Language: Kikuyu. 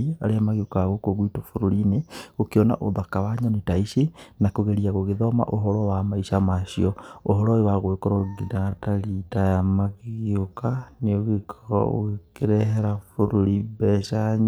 arĩa magĩũkaga gũkũ gwitũ bũrũri-inĩ, gũkĩona ũthaka wa nyoni ta ici, nakũgeria gũgĩthoma ũhoro wa maica macio. Ũhoro ũyũ wa gũgĩkorwo nginya atarii ta aya magĩgĩũka, nĩũgĩkoragwo ũgĩkĩrehera bũrũri mbeca